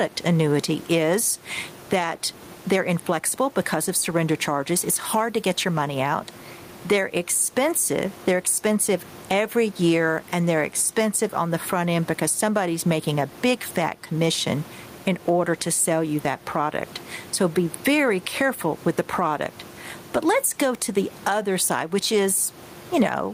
annuity, is that they're inflexible because of surrender charges. It's hard to get your money out. They're expensive. They're expensive every year and they're expensive on the front end because somebody's making a big fat commission in order to sell you that product. So be very careful with the product. But let's go to the other side, which is, you know,